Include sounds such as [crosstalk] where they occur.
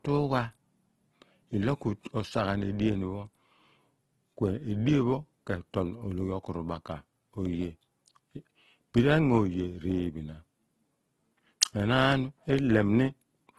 otugha ilo ka sagha edea pho kue dien pho etoo̱l oku ru baka oye bin r'engo oye rii phina enaan [noise] elemi